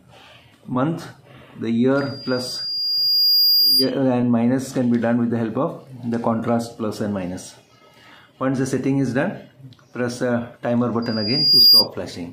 month the year plus plus, year and minus can be done with the help of the contrast plus and minus. Once the setting is done, press the timer button again to stop flashing.